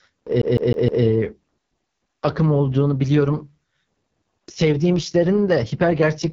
e, akım olduğunu biliyorum. Sevdiğim işlerin de hiper gerçekçi